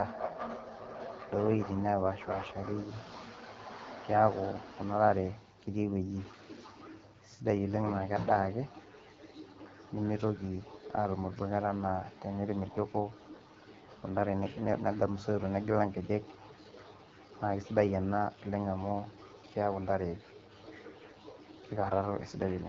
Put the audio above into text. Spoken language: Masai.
too wuejitin nepashipaasha akeyie. keku kuna tare ketii ewueji sidai oleng, neeku kedaa ake nemeitoki atum irbuketa, tenereem obo, negam isoito negila ingejek naa kisidai ena oleng amu keeku ntare kikararo te sidai oleng.